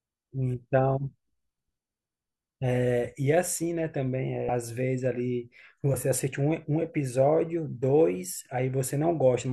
Então, é, e assim, né, também, é, às vezes ali você assiste um, um episódio, dois, aí você não gosta,